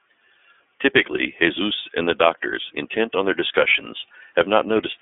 Typically, Jesus and the doctors, intent on their discussions, have not noticed